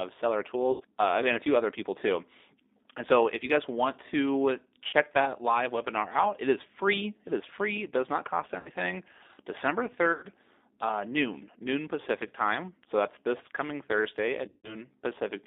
Seller Tools, uh, and a few other people too. And so, if you guys want to check that live webinar out, it is free. It is free. It does not cost anything. December 3rd, uh, noon, noon Pacific time. So that's this coming Thursday at noon Pacific